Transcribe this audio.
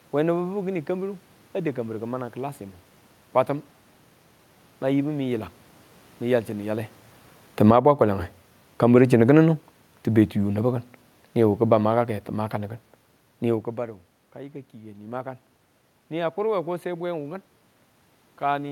we nibu bnibu kini kambiru a dau kambiru ki mana kilasimu kwattun, man yibu mi yilang min yal chinu yale tima bwa kwalange kambiru tin yi kininu tibe ti yuu nibu kun niwu kibau makake ti makan yin kin, niwu kibadu ka yika kiike ni makan ni a kuruwe ko se bwe n wukin kani